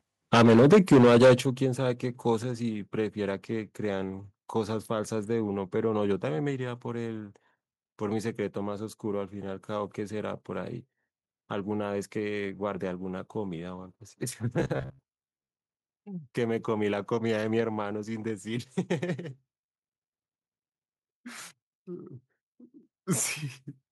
a menos de que uno haya hecho quién sabe qué cosas y prefiera que crean cosas falsas de uno, pero no, yo también me iría por el, por mi secreto más oscuro, al fin y al cabo, que será por ahí, alguna vez que guardé alguna comida o algo así, que me comí la comida de mi hermano sin decir. Sí,